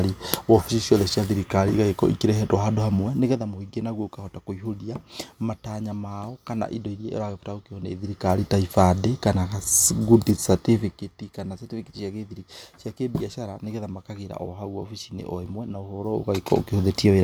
Wobici ciothe cia thirikari cigagĩkorwo cirehetwo handũ hamwe nĩgetha mũingĩ o naguo ũkahota gũkĩihũria matanya mao kana indo iria ĩrabatara gũkĩheo nĩ thirikari ta ibandĩ kana ngundi catĩbĩkĩti, kana catĩbĩkĩti cia kĩbiacara, nĩgetha makagĩra o hau wobicinĩ o ĩmwe na ũhoro ũgagĩkorwo ũhũthĩtie wĩra